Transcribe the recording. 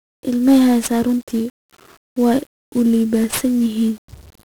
Ilmahaasi runtii waa u labbisan yahay